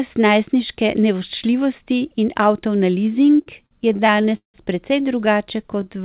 najstniške nevoščljivosti in avtov na lizing je danes precej drugače kot